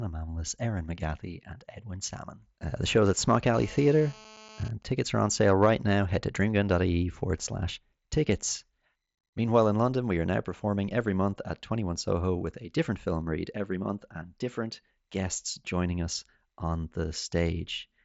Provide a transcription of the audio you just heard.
Mamlis, Aaron McGathy, and Edwin Salmon. Uh, the show's at Smock Alley Theatre, and tickets are on sale right now. Head to dreamgun.ie forward slash tickets. Meanwhile, in London, we are now performing every month at 21 Soho with a different film read every month and different guests joining us on the stage.